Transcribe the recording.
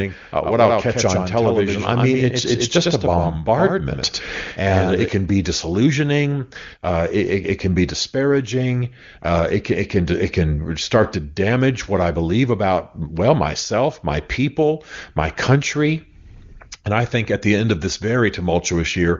uh, what I'll catch on television. I mean, it's it's just a bombardment, and it can be disillusioning. Uh, it, it, can be disparaging. Uh, it can, it can it can start to damage what I believe about well myself, my people, my country. And I think at the end of this very tumultuous year,